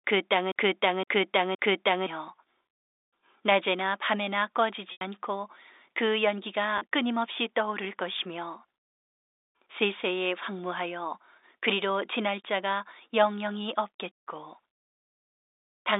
되며 낮에나 밤에나 꺼지지 않고 그 연기가 끊임없이 떠오를 것이며 세세에 황무하여 그리로 지날 자가 영영이 없겠고